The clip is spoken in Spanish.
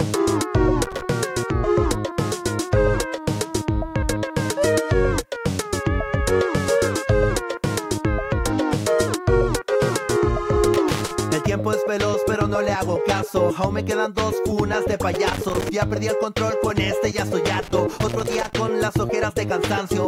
Pues es veloz, pero no le hago caso. Aún me quedan dos cunas de payasos. Ya perdí el control con este, ya estoy harto. Otro día con las ojeras de cansancio,